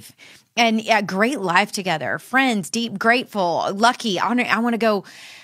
And yeah, great life together, friends, deep, grateful, lucky. I want to go.